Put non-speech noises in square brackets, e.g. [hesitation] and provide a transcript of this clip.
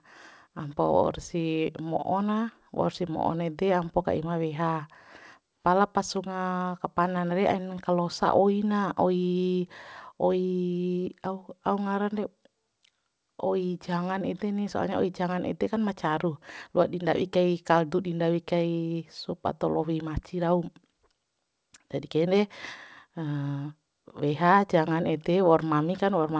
ampo waursi mo'o na waursi mo'on ede ampo ka ima weha pala pas unga kapana nare aina kalosa oina oi oi [hesitation] au ngaran re oi jangan ede ni soalnya oi jangan ede kan ma caru loa di ndawi kai kaldu lao di ndawi kai sup atau lowi maci raum [noise] ndadi kain re [hesitation] weha jangan ede maur mami kan waur